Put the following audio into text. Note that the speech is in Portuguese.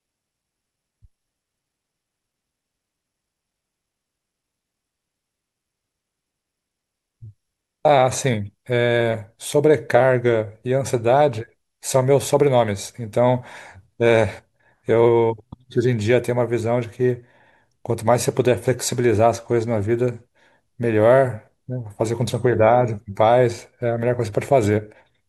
Ah, sim. É, sobrecarga e ansiedade são meus sobrenomes. Então, é, eu hoje em dia tenho uma visão de que quanto mais você puder flexibilizar as coisas na vida, melhor, né? Fazer com tranquilidade, com paz, é a melhor coisa que você pode fazer.